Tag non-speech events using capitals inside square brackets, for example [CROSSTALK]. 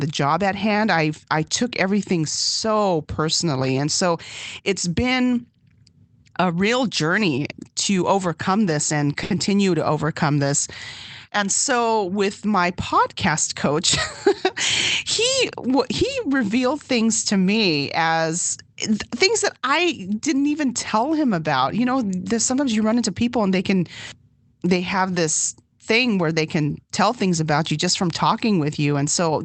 the job at hand i i took everything so personally and so it's been a real journey to overcome this and continue to overcome this and so with my podcast coach [LAUGHS] he he revealed things to me as things that I didn't even tell him about. You know, sometimes you run into people and they can they have this thing where they can tell things about you just from talking with you. And so